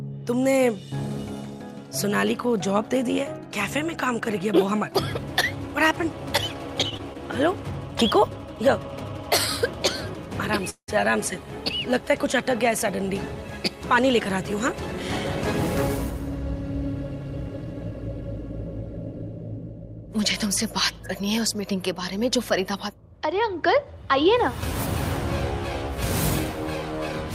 तुमने सोनाली को जॉब दे दी है कैफे में काम करेगी अब वो हमारे हेलो ठीक हो या आराम से आराम से लगता है कुछ अटक गया है सडनली पानी लेकर आती हूँ हाँ मुझे तुमसे बात करनी है उस मीटिंग के बारे में जो फरीदाबाद अरे अंकल आइए ना